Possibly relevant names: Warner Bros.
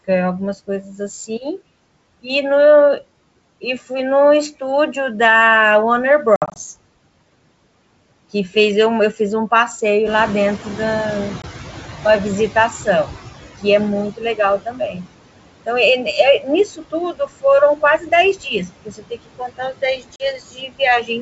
algumas coisas assim. E no E fui no estúdio da Warner Bros. Que fez eu, eu fiz um passeio lá dentro da uma visitação, que é muito legal também. Então, e- e- nisso tudo foram quase 10 dias, porque você tem que contar os 10 dias de viagem